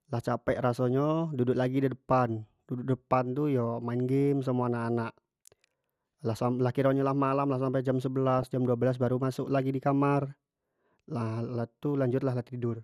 Lah capek raso nyo duduk lagi di depan, duduk di depan tu yo main game samo anak anak, lah sam lah kiro nyo lah malam lah sampai jam sebelas jam duo belas baru masuk lagi di kamar, lah lah tu lanjut lah lagi tu tidur.